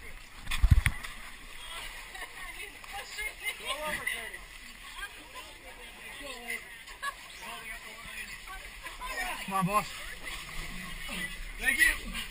Come on, boss. Thank you.